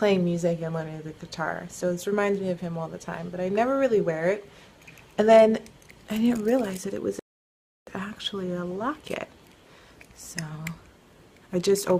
playing music and learning the guitar. So this reminds me of him all the time, but I never really wear it. And then I didn't realize that it was actually a locket. So I just